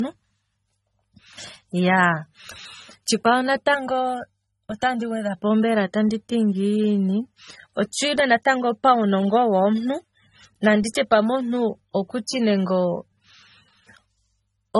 iyaa, tshikwawo natango, otandi gwedhako mbela anditi ngiini, otshili natango pawunongo womuntu, nanditye pamwe omuntu okutshi nenge